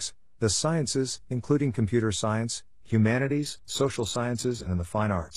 the sciences, including computer science, humanities, social sciences, and the fine arts,